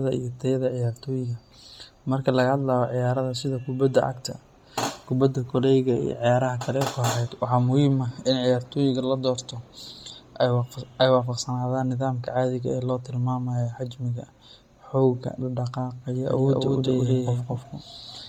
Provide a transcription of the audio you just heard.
ciyaartoyga aay wajib kanoqdaan,